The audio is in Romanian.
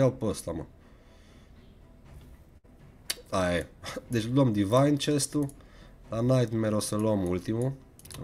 iau pe ăsta, mă. Aia e. Deci luăm Divine Chest-ul. La Nightmare o să luăm ultimul. Am